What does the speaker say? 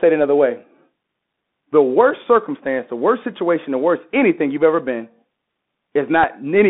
say it another way. The worst circumstance, the worst situation, the worst anything you've ever been is not